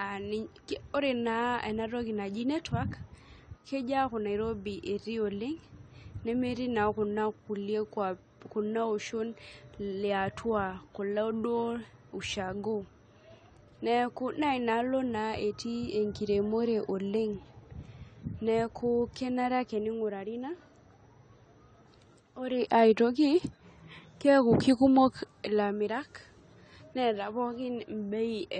,ore naa ena toki naji netwak kejo aaku nairobi etii oleng, nemetii naa kuloo oshon liatua ,kulo ushaago naa inaalo naa etii enkiremore oleng neeku kenare ake niegurari ina ,ore ai toki keeku keikumok ilamirak neeta bei